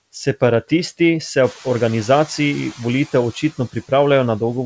Separatisti se ob organizaciji volitev očitno pripravljajo na dolgo